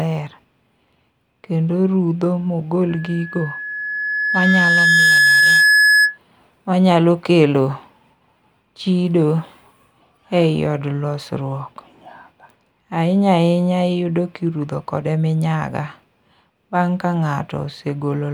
maler kendo orudho mogol gigo manyalo mienore, manyalo kelo chido ei od losruok, ahinya ahinya iyudo kirudho kode minyaga, bang' ka ng'ato osegolo